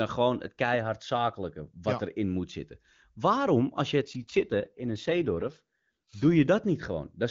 dan gewoon het keihard zakelijke wat erin moet zitten. Waarom, als je het ziet zitten in een zeedorf, doe je dat niet gewoon? Dan